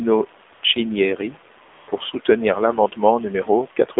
Dino Cinieri, pour soutenir l’amendement numéro